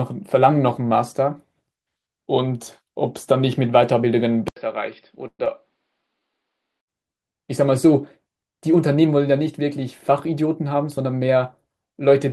noch, verlangen noch einen Master und ob es dann nicht mit Weiterbildungen besser reicht. Oder ich sage mal so, die Unternehmen wollen ja nicht wirklich Fachidioten haben, sondern mehr Leute,